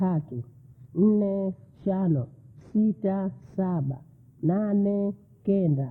tatu, nne, shano, sita, saba, nane, kenda,